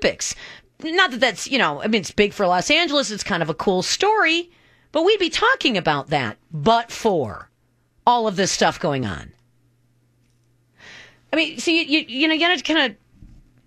Olympics. Not that that's, you know, I mean, it's big for Los Angeles. It's kind of a cool story, but we'd be talking about that, but for all of this stuff going on. I mean, so you, you, you know, you gotta kind of